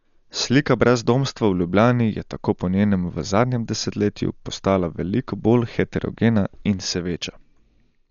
Slika brezdomstva v Ljubljani je tako po njenem v zadnjem desetletju postala veliko bolj heterogena in se veča.